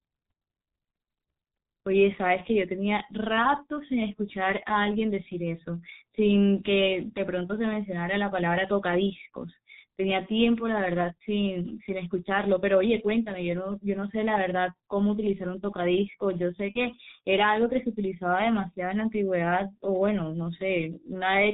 Oye, sabes que yo tenía rato sin escuchar a alguien decir eso, sin que de pronto se mencionara la palabra tocadiscos. Tenía tiempo, la verdad, sin, sin escucharlo, pero oye, cuéntame, yo no, yo no sé la verdad cómo utilizar un tocadiscos. Yo sé que era algo que se utilizaba demasiado en la antigüedad, o bueno, no sé, una